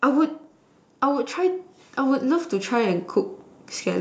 I would I would try I would love to try and cook scallop